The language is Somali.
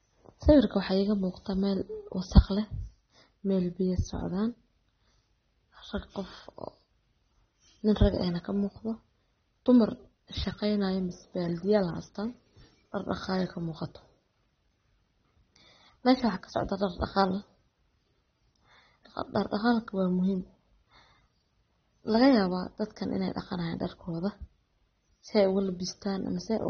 Sawirkan waxaa iga muuqda meel wasakh leh, meel biyo socdaan. Hal qof oo nin rag ah ayaa ka muuqda, dumar shaqaynayo misee baldiyaal heestaan daar dhaqayaan ayaa ka muuqda. Meshaan waxaa ka socdaa daar dhaqaal, daar dhaqaalka waa muhiim. Laga yaabaa in dadkan ay dhaqayaan dharkooda, si ay ugu labistaan ama